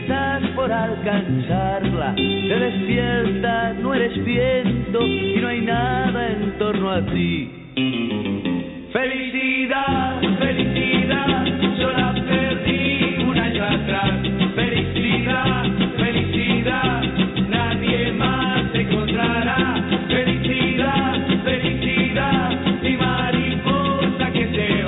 estás por alcanzarla, te despierta, no eres viento y no hay nada en torno a ti. Felicidad, felicidad.